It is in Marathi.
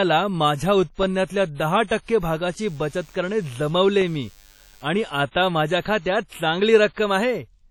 माझ्या उत्पन्नातल्या दहा टक्के भागाची बचत करणे जमवलेय मी आणि आता माझ्या खात्यात चांगली रक्कम आहे.